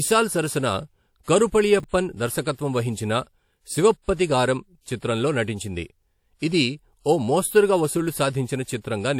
విశాల్ సరసన కరు పళనియప్పన్ దర్శకత్వం వహించిన శివప్పతిగారం చిత్రంలో నటించింది, ఇది ఓ మోస్తరుగా వసూళ్లు సాధించిన చిత్రంగా